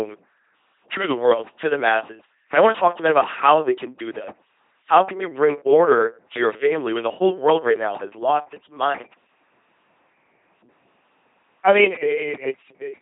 home to the world, to the masses. And I want to talk to men about how they can do that. How can you bring order to your family when the whole world right now has lost its mind? I mean, it's. It,